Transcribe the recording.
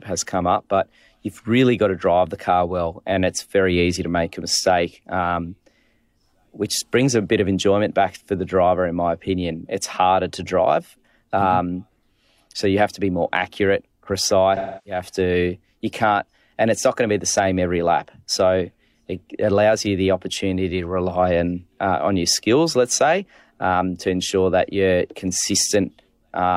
has come up, but you've really got to drive the car well, and it's very easy to make a mistake. Um, which brings a bit of enjoyment back for the driver, in my opinion. It's harder to drive, mm-hmm. um, mm. so you have to be more accurate, precise. have to, you can't, and it's not going to be the same every lap. So it allows you the opportunity to rely on uh, on your skills, let's say, um, to ensure that you're consistent